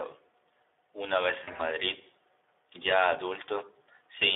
una vez en Madrid, ya adulto, se